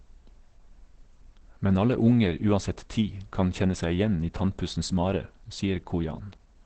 - Men alle unger uansett tid kan kjenne seg igjen i tannpussens mare, sier Kojan.